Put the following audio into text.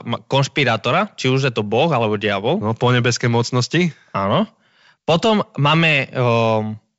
konšpirátora, či už je to Boh alebo diabol. No, po nebeské mocnosti. Áno. Potom máme um,